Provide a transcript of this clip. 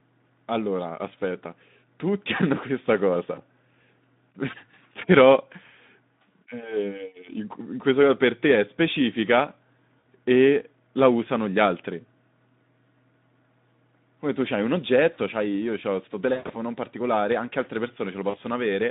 Allora, aspetta, tutti hanno questa cosa, però eh, in, in questo caso per te è specifica e la usano gli altri. Come tu c'hai un oggetto, c'hai, io ho sto telefono in particolare, anche altre persone ce lo possono avere.